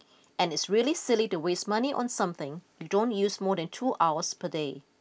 and it's really silly to waste money on something you don't use more than two hours per day